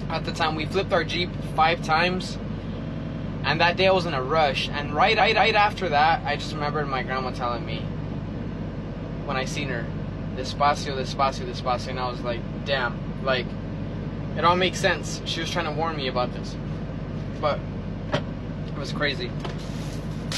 At the time, we flipped our Jeep five times. And that day I was in a rush. And right after that, I just remembered my grandma telling me when I seen her, despacio, despacio, despacio. And I was like, damn, like, it all makes sense. She was trying to warn me about this. But it was crazy.